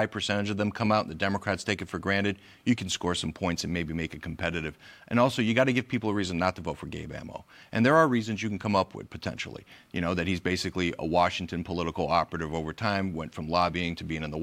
percentage of them come out and the Democrats take it for granted, you can score some points and maybe make it competitive. And also, you got to give people a reason not to vote for Gabe Amo. And there are reasons you can come up with potentially. You know, that he's basically a Washington political operative over time, went from lobbying to being in the